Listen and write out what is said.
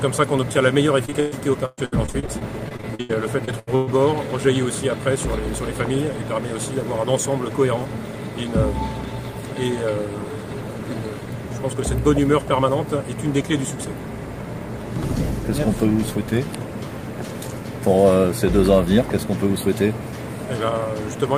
comme ça qu'on obtient la meilleure efficacité opérationnelle ensuite. Et le fait d'être heureux à bord rejaillit aussi après sur les, familles et permet aussi d'avoir un ensemble cohérent. Et, je pense que cette bonne humeur permanente est une des clés du succès. Qu'est-ce qu'on peut vous souhaiter pour euh, ces deux ans à venir Qu'est-ce qu'on peut vous souhaiter eh ben, Justement,